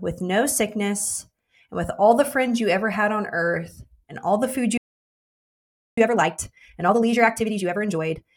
with no sickness and with all the friends you ever had on earth and all the food you ever liked and all the leisure activities you ever enjoyed